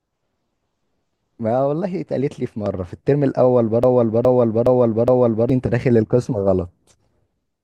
ما والله اتقالت لي في مره في الترم الاول برضو لي انت داخل القسم غلط